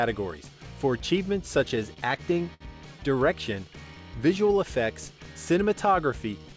categories for achievements such as acting, direction, visual effects, cinematography,